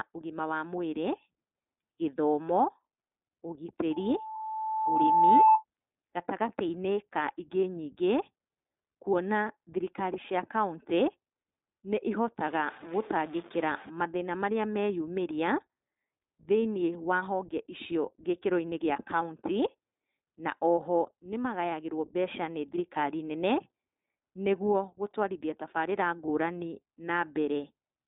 ũgima wa mwĩrĩ, gĩthomo, ũgitĩri, ũrĩmi gatagatĩ-inĩ wa ingĩ nyingĩ. Kuona thirikari cia kauntĩ nĩihotaga gũtangĩkĩra mathĩna marĩa meyumĩria thĩinĩ wa honge icio gĩkĩro-inĩ gia kauntĩ. Na oho nĩmagayagĩrwo mbeca nĩ thirikari nene nĩguo gũtwarithia tabarĩra ngũrani na mbere.